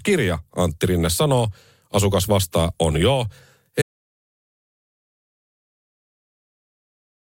värityskirja, Antti Rinne sanoo. Asukas vastaa, on joo. Ja,